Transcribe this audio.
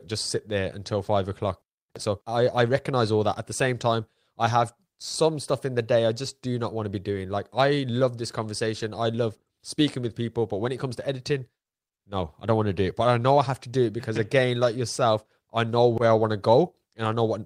just sit there until five o'clock so I, I recognize all that. At the same time, I have some stuff in the day I just do not want to be doing. Like I love this conversation. I love speaking with people, but when it comes to editing, no, I don't want to do it. But I know I have to do it because again, like yourself, I know where I want to go and I know what